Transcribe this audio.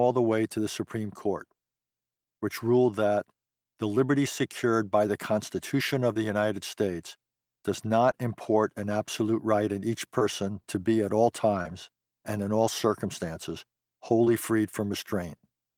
all the way to the Supreme Court, which ruled that the liberty secured by the Constitution of the United States does not import an absolute right in each person to be at all times and in all circumstances wholly freed from restraint.